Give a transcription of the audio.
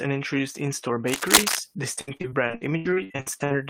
and introduced in-store bakeries, distinctive brand imagery, and standardized